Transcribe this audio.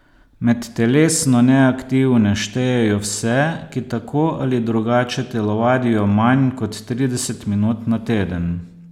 Med telesno neaktivne štejejo vse, ki tako ali drugače telovadijo manj kot trideset minut na teden.